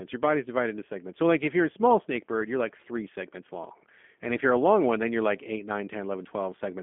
Your body's divided into segments. So, like, if you're a small snake bird, you're like three segments long. And if you're a long one, then you're like 8, 9, 10, 11, 12 segments